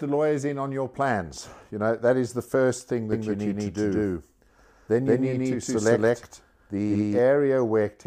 the lawyers in on your plans. You know, that is the first thing that you need to do then you need to select the area where